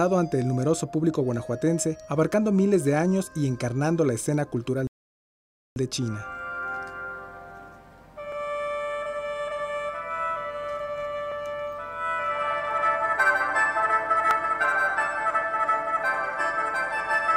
ante el numeroso público guanajuatense, abarcando miles de años y encarnando la escena cultural de China.